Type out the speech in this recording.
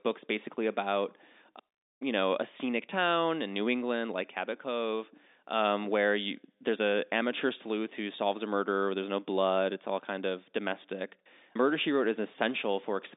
books basically about you know a scenic town in New England, like Cabot Cove, um, where you there's a amateur sleuth who solves a murder. There's no blood. It's all kind of domestic. Murder She Wrote is essential for